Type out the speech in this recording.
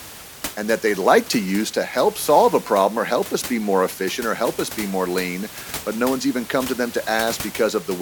and that they'd like to use to help solve a problem or help us be more efficient or help us be more lean but no one's even come to them to ask because of the